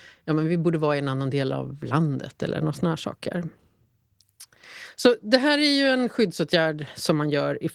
ja, men vi borde vara i en annan del av landet eller några såna här saker. Så det här är ju en skyddsåtgärd som man gör i